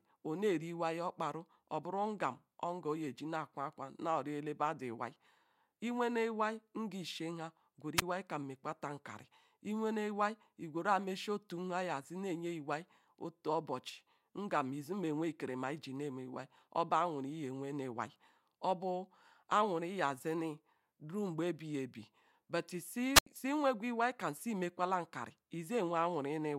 oneh ji iwai ok pomu oburu ngam mehji na akwa kwa na awio ele badu iwai iwene iwai nge ishi nhan gweru iwai kam mekwata nkari iwene iwai igeneru meshi otu nha nanzineh eyeh iwai otu obochi ngam izinirneh iwei nkerema ije ne eweh iwah obu awuri nyah zini jungbe-ebiyebi but si si iweigu iwai kam si emekwala nkari izeh weh awuri ni